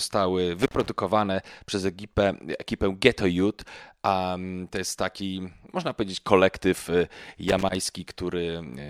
zostały wyprodukowane przez ekipę, ekipę Ghetto Youth. a mm, to jest taki można powiedzieć, kolektyw y, jamański, który